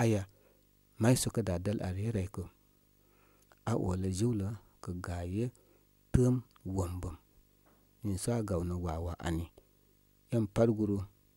aya. May sə kə dá dəl al ryə rə áy kə, aa olə jiwlə kə gaye təəm wombəm. Niisə aa gawnə wawa ani. Én pat guru.